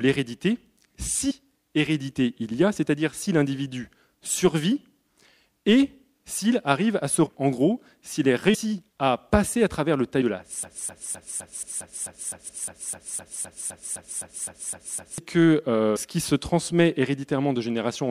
l'hérédité, si hérédité il y a, c'est-à-dire si l'individu survit et s'il arrive à se En gros, s'il est réussi à passer à travers le tamis de la que euh, ce qui se transmet héréditairement de génération